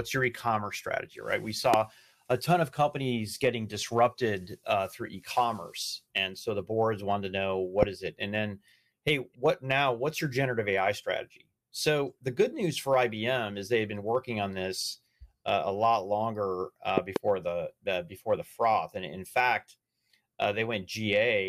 What's your e-commerce strategy, right? We saw a ton of companies getting disrupted uh, through e-commerce, and so the boards wanted to know what is it, and then, hey, what now? What's your generative AI strategy? So the good news for IBM is they had been working on this uh, a lot longer uh, before the, the, before the froth, and in fact, uh, they went GA